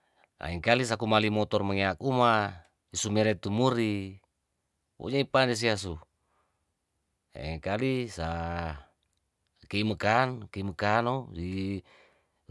lengkali saku mali motor mangiak uma ni sumere tumuri pokonya pande seasu lengkali saa kiemekang kiemekano